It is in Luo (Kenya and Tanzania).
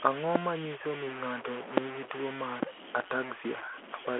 Ang’o ma nyiso ni ng’ato nigi tuwo mar ataxia